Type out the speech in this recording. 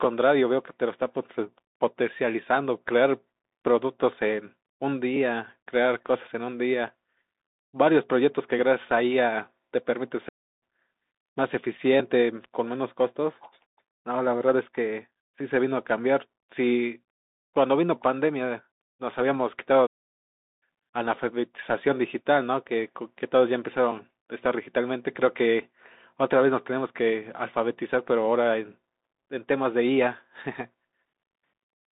contrario, veo que te lo está pot- potencializando, crear productos en un día, crear cosas en un día, varios proyectos que gracias a IA te permite más eficiente, con menos costos. No, la verdad es que sí se vino a cambiar. Sí, cuando vino pandemia nos habíamos quitado analfabetización digital, ¿no? Que, co- que todos ya empezaron a estar digitalmente. Creo que otra vez nos tenemos que alfabetizar, pero ahora en, en temas de IA.